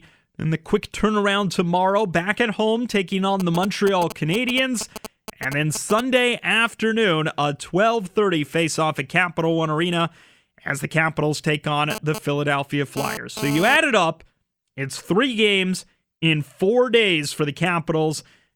And the quick turnaround tomorrow back at home, taking on the Montreal Canadiens. And then Sunday afternoon, a 12:30 face-off at Capital One Arena as the Capitals take on the Philadelphia Flyers. So you add it up, it's three games in four days for the Capitals.